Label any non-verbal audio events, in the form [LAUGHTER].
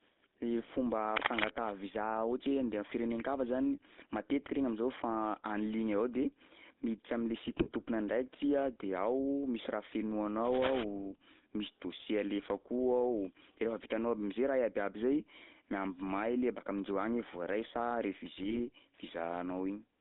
[HESITATION] Fomba fangataha visa ohatsy hoe andeha am'firenen-kafa zany, matetiky regny am'zao fa en ligne avao de miditsy am'le siten'ny tompon'andraikitsy iha de ao misy raha fenoanao ao, misy dosie alefa ko ao de rehefa vitanao aby am'zay raha iaby iaby zay miamby mail iha baka amindreo agny hoe voaray sa refuser visa anao igny.